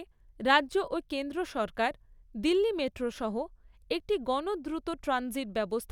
রাজ্য ও কেন্দ্র সরকার দিল্লি মেট্রো সহ একটি গণ দ্রুত ট্রানজিট ব্যবস্থা